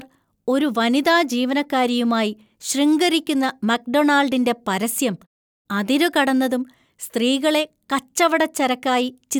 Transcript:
ഒരു വനിതാ ജീവനക്കാരിയുമായി ശൃംഗരിക്കുന്ന മക്ഡൊണാൾഡിന്‍റെ പരസ്യം അതിരുകടന്നതും സ്ത്രീകളെ കച്ചവടച്ചരക്കായി